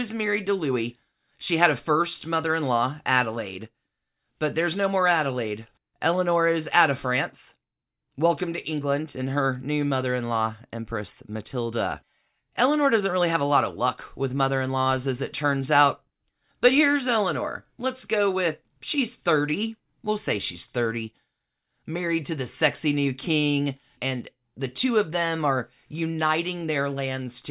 was married to Louis, she had a first mother in law, Adelaide. But there's no more Adelaide. Eleanor is out of France. Welcome to England and her new mother in law, Empress Matilda. Eleanor doesn't really have a lot of luck with mother in laws, as it turns out. But here's Eleanor. Let's go with she's 30. We'll say she's 30. Married to the sexy new king, and the two of them are uniting their lands